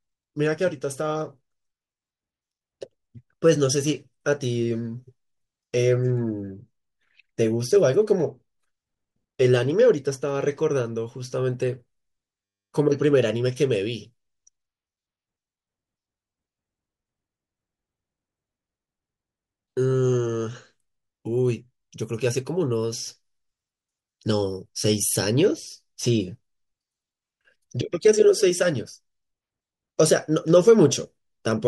Mira que ahorita estaba, pues no sé si a ti mm, em, te guste o algo como el anime, ahorita estaba recordando justamente como el primer anime que me vi. Mm, uy, yo creo que hace como unos, no, seis años. Sí, yo creo que hace unos seis años. O sea, no, no fue mucho, tampoco,